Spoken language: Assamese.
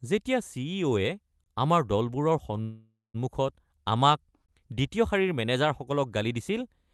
যেতিয়া চিইও-য়ে আমাৰ দলবোৰৰ সন্মুখত আমাক, দ্বিতীয় শাৰীৰ মেনেজাৰসকলক গালি দিছিল